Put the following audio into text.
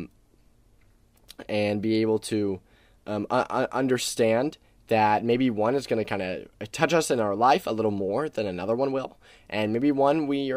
and be able to um, uh, understand that maybe one is going to kind of touch us in our life a little more than another one will. And maybe one we are